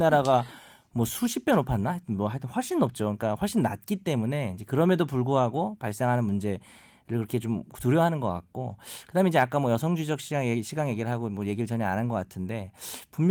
우리나라가 뭐 수십 배 높았나? 뭐 하여튼 훨씬 높죠. 그러니까 훨씬 낮기 때문에 이제 그럼에도 불구하고 발생하는 문제 를 그렇게 좀 두려워하는 것 같고 그다음에 이제 아까 뭐 여성주의적 시장 얘기, 시강 얘기를 하고 뭐 얘기를 전혀 안 한 것 같은데